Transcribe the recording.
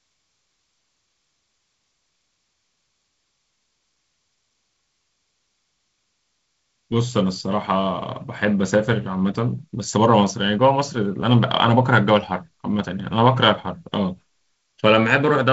بص انا الصراحه بحب اسافر عامه بس بره مصر يعني جوه مصر انا ب... انا بكره الجو الحر عامه يعني انا بكره الحر اه فلما احب اروح